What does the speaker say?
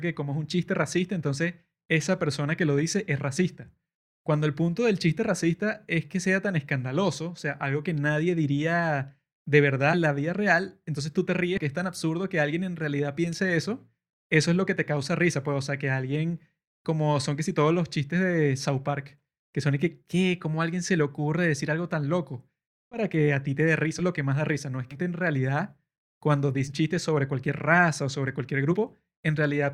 que como es un chiste racista, entonces esa persona que lo dice es racista. Cuando el punto del chiste racista es que sea tan escandaloso, o sea, algo que nadie diría de verdad la vida real, entonces tú te ríes porque es tan absurdo que alguien en realidad piense eso. Eso es lo que te causa risa, pues, o sea, que alguien, como son que si todos los chistes de South Park, que son y que, ¿qué? ¿Cómo alguien se le ocurre decir algo tan loco? para que a ti te dé risa, es lo que más da risa, no es que gente en realidad, cuando dice chiste sobre cualquier raza o sobre cualquier grupo, en realidad